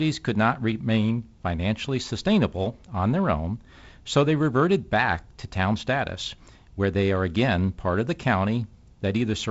cities could not remain financially sustainable on their own, so they reverted back to town status, where they are again part of the county that either